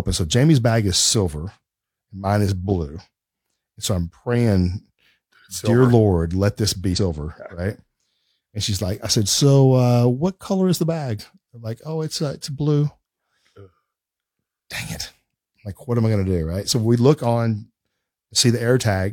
hoping. So Jamie's bag is silver, mine is blue. So I'm praying, dear Lord, let this be silver, yeah. right? And she's like, I said, so uh, what color is the bag? I'm like, oh, it's uh, it's blue. Dang it! I'm like, what am I gonna do, right? So we look on, see the air tag